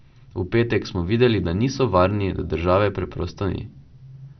V petek smo videli, da niso varni, da države preprosto ni.